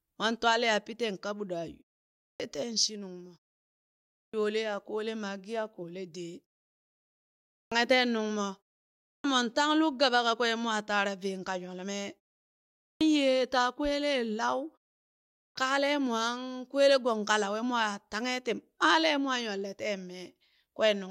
mon twaale a pi teen kaɓut a teen shi nungmo yoolee a koole magi a koole dee, tanghe teen nuŋ mo. mon tang luk gaba kakwee mwaa taara veen ka nyole mee. yee taa kweeleen lau, kaalen mwaan kwele gong ka lawe mwaa taanghe ti maale mwaa nyolle teen mee. Kween nung